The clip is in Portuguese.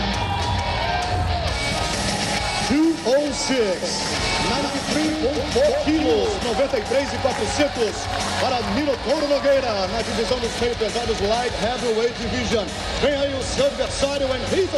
206, 93.4 quilos, 400 para Nino Toro Nogueira na divisão dos meio pesados Light Heavyweight Division. Vem aí o seu adversário and his